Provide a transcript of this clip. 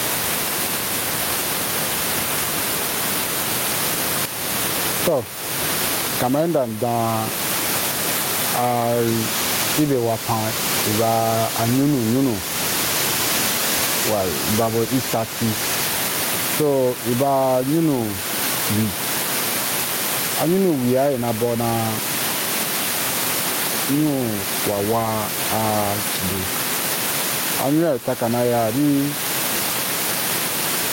Toh kaman inda mdan a, i bya wapan i ba a njunu njunu waiba bau i sati, so i ba nyunu wi, anyunu wi a i na bau dan nyu wa wa’a a chidon a nyua i tsaka na ya ri